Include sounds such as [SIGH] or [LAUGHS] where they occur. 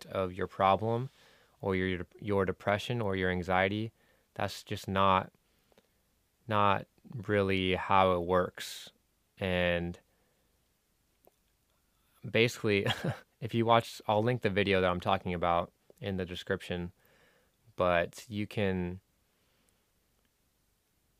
of your problem or your your depression or your anxiety, that's just not not really how it works. And basically, [LAUGHS] if you watch, I'll link the video that I'm talking about in the description, but you can,